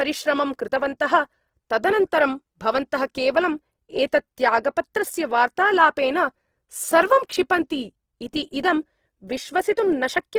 परिश्रमं कृतवन्तः तदनन्तरं भवन्तः केवलं एतत् त्यागपत्रस्य वार्तालापेन सर्वं क्षिपन्ति इति इदं विश्वसितुं न शक्यते।